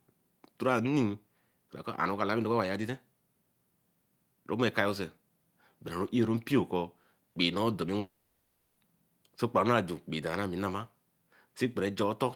through out nini ba kor aru oka eadiden, ro mo ekayo sey a ero mpio kor kpee nou dorunwen. So okparanwo aju, ekpee dor ran me nama, tin kpere jio otor